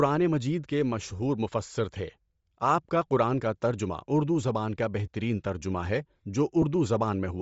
قرآن مجید کے مشہور مُفَسّر تهے۔ آپ کا قرآن کا ترجمہ اردو زبان کا بہترین ترجمہ ہے جو اردو زبان میں ہوا۔